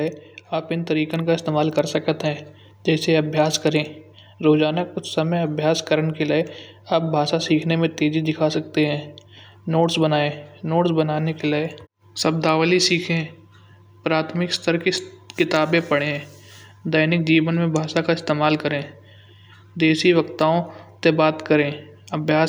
लिए आप इनके का इस्तेमाल कर सकता है। जैसे अभ्यास करें रोजाना कुछ समय अभ्यास करने के लिए अब भाषा सिखाने में तेजी दिखा सकते हैं। नोट्स बनाए नोट्स बनाने के लिए शब्दावली सीखें प्रथमिक स्तर की किताबें पढ़ें। दैनिक जीवन में भाषा का इस्तेमाल करें देसी वक्ताओं से बात करें अभ्यास